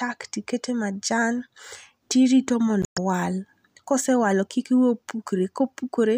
chak tikete maja tirito mondo wal kosewalo kik iweye opukre kopukore